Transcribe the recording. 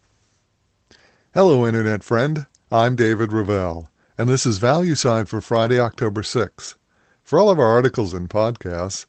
Hello, Internet friend. I'm David Ravel, and this is ValueSide for Friday, October 6th. For all of our articles and podcasts,